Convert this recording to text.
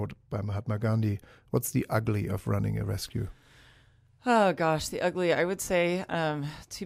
by Mahatma Gandhi What's the ugly of running a rescue? Oh gosh, the ugly. I would say, um, to